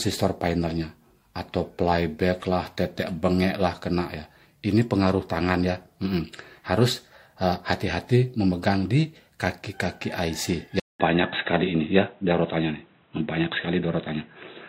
transistor panelnya atau playback lah, tetek bengek lah kena ya. Ini pengaruh tangan ya. Mm -mm. Harus ah, hati-hati uh, hati -hati memegang di kaki-kaki IC yang banyak sekali ini ya dorotannya nih banyak sekali dorotannya